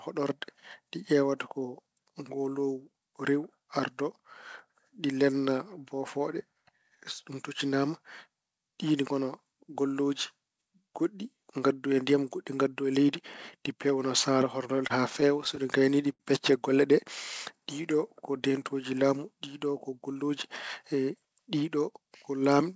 hoɗorde, ɗi ƴeewata ko goloowu rewu, ardo. Ɗi lelna bofooɗe. So ɗum toccinaama, ɗiin ngona gollooji. Goɗɗi ngaddoya ndiyam, goɗɗi ngaddoya leydi. Ni peewna saara horndorde haa feewa. So ɗi ngayni ɗi pecca golle ɗe. Ɗiiɗo ko deentooji laamu, ɗiiɗo ko gollooji, ɗiiɗo ko laamiɗi.